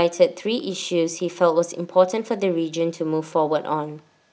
highlighted three issues he felt was important for the region to move forward on